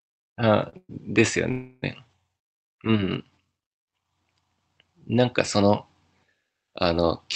あですよねうんなんかそのあの